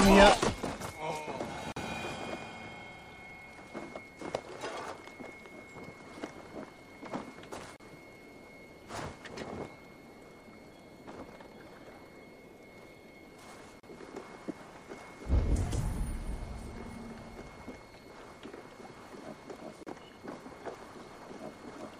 hier.